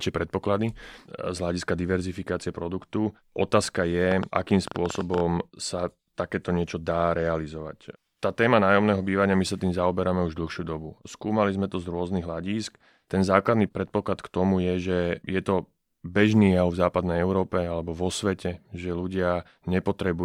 predpoklady e, z hľadiska diverzifikácie produktu. Otázka je, akým spôsobom sa takéto niečo dá realizovať. Tá téma nájomného bývania my sa tým zaoberáme už dlhšiu dobu. Skúmali sme to z rôznych hľadísk. Ten základný predpoklad k tomu je, že je to bežný jav v západnej Európe alebo vo svete, že ľudia nepotrebujú